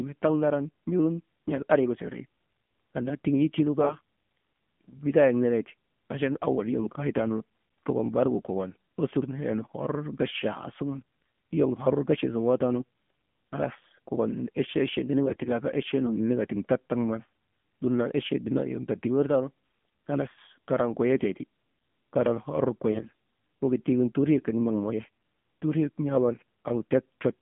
taŋ naran njurun ari bes windrii, anna tika yitii nu kaa bidaayek nenee ti, achan awal yom kakaytaanu kokon barigu kokon osur neneenu hor gachaa suŋun yom hor gacha zoŋoo taanu kokon echee, echee niniŋaa tindaa kaa echeenu niniŋaa tiŋ tattamŋan dumnan echee dumnanu yom dattamir taanu, halas karan goyeteeti, karan hor koyen wegit tiigin tuuriyek kan ti maŋ moye tuuruyek n̰aaman kaŋ tek cot